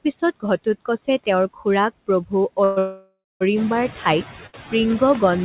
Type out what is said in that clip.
তাৰপিছত ঘটোৎকচে তেওঁৰ খুড়াক প্ৰভু অৰিম্বাৰ ঠাইত প্ৰিঙ্গগণ্ডানীৰ